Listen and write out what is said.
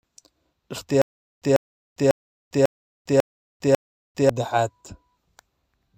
Ikhtiyaarada sedaxad